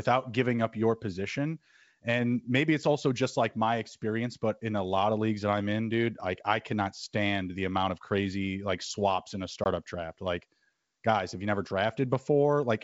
without giving up your position. And maybe it's also just like my experience, but in a lot of leagues that I'm in, dude, like I cannot stand the amount of crazy like swaps in a startup draft. Like guys, have you never drafted before, like